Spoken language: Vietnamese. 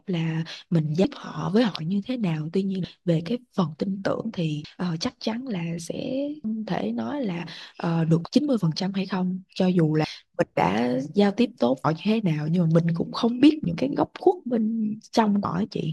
là mình giao tiếp họ với họ như thế nào. Tuy nhiên về cái phần tin tưởng thì ờ, chắc chắn là sẽ không thể nói là ờ, được 90% hay không cho dù là mình đã giao tiếp tốt họ như thế nào nhưng mà mình cũng không biết những cái góc khuất bên trong họ á chị.